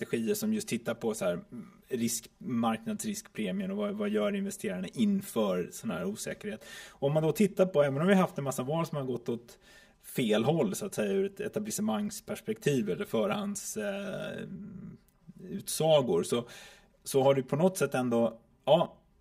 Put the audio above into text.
strategier som just tittar på så här mm, risk, marknadsriskpremien och vad, vad gör investerarna inför sån här osäkerhet. Om man då tittar på, även om vi haft en massa val som har gått åt fel håll så att säga ur ett etablissemangsperspektiv eller förhands eh, så, så har det på något sätt ändå, ja,